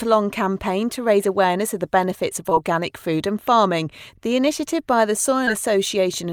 long campaign to raise awareness of the benefits of organic food and farming. The initiative by the Soil Association